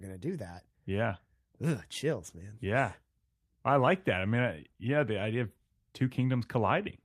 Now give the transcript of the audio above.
gonna do that. Yeah. Ugh, chills, man. Yeah, I like that. I mean, I, yeah, the idea of two kingdoms colliding.